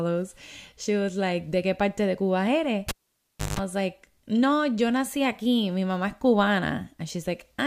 follows. She was like, ¿de qué parte de Cuba eres? was like, no, yo nací aquí, mi mamá es cubana. And she's like,